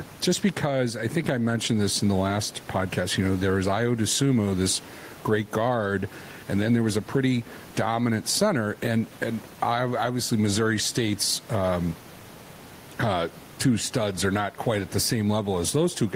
just because I think I mentioned this in the last podcast. You know, there was Ayo Dosunmu, this great guard, and then there was a pretty dominant center, and and obviously Missouri State's um, uh, two studs are not quite at the same level as those two